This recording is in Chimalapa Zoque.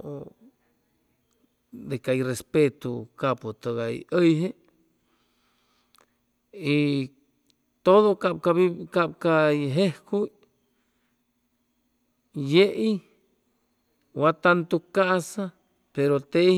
de cay respetu capʉ tʉgay ʉyje y todo cap jejcuy yei wa tantu ca'sa pero teji